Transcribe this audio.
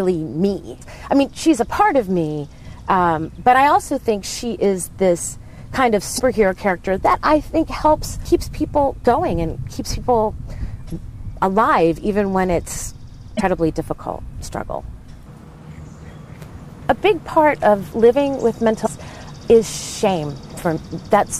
really me. I mean, she's a part of me, um, but I also think she is this kind of superhero character that I think helps keeps people going and keeps people alive even when it's incredibly difficult struggle. A big part of living with mental is shame. For, that's